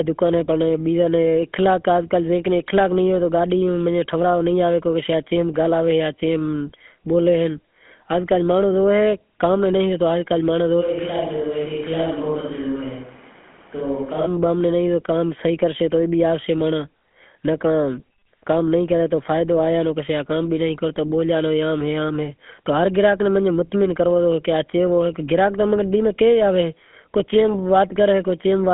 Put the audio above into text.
دکان اہیں پنڑ ہاز کل اخلاق سے نہیں تو گاڈیوں ٹھراووں نہیں آوے ہازکل مانڑو کام نیں ناں زوئے مانڑو اخلاق ناں زوئے۔ اخلاق محبت ناں زوئے۔ کام صحیح کرشے تو بھی مانڑو آوشیں کام صحیح ناں کرے تو فائدو نتھی تو ہر گراہک ناں مطعمن کرووں ہوئے کو چیوو ہوئے تو کو چیوو ہوئے۔ گراہک تو موں کن کئی آویں کو چیم وات کرے تو کوئی چیم